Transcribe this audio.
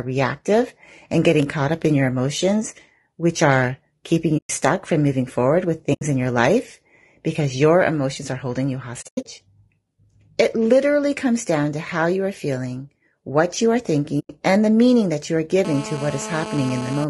reactive and getting caught up in your emotions, which are keeping stuck from moving forward with things in your life because your emotions are holding you hostage? It literally comes down to how you are feeling, what you are thinking, and the meaning that you are giving to what is happening in the